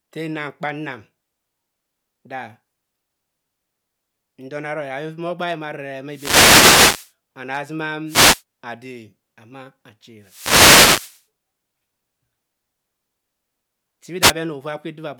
tte nna mkpa nnam daa ndonna ro asima agbaaki marerere ibe si idam-o ana asima adem ama achera chibi da abhe ama ohuwa kwa edibi